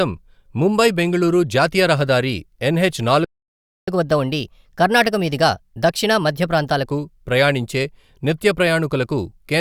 ముంబై బెంగళూరు జాతీయ రహదారి ఎన్హెచ్ నాలుగు వద్ద ఉండి, కర్ణాటక మీదుగా దక్షిణ, మధ్య ప్రాంతాలకు ప్రయాణించే నిత్యప్రయాణికులకు